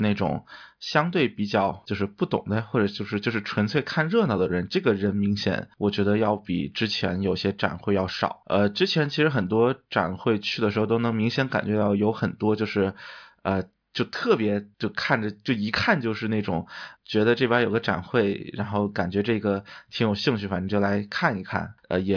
那种相对比较就是不懂的，或者就是就是纯粹看热闹的人，这个人明显我觉得要比之前有些展会要少。呃，之前其实很多展会去的时候都能明显感觉到有很多就是，呃。就特别就看着就一看就是那种觉得这边有个展会，然后感觉这个挺有兴趣，反正就来看一看，呃，也